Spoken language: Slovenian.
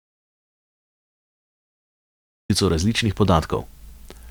množico različnih podatkov.